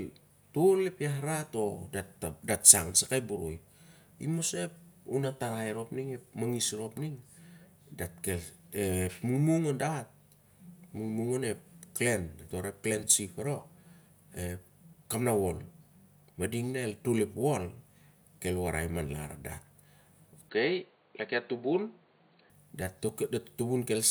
tol ep yahrat o, dat shang sa kai boroi. Imosa a unatari rop ning, ep mangis rop ning, ep mangmung on dat ep ilan, dat warai ep clan chief arch? Ep kamnael, e mading na el tol